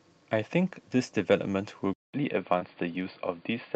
I think this development will greatly advance the use of these cells